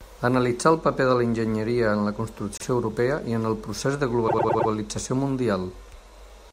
Analitzar el paper de l'enginyeria en la construcció europea i en el procés de globalització mundial.